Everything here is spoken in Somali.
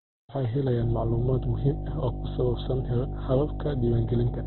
Dadku waxay helayaan macluumaad muhiim ah oo ku saabsan hababka diiwaangelinta.